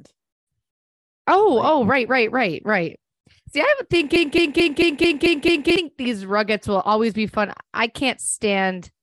Oh, oh, right, right, right, right. See, I think think these ruggets will always be fun. I can't stand